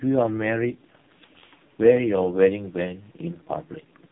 you're married wear your wedding Band in public